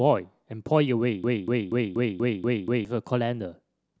boil and pour it away with a colander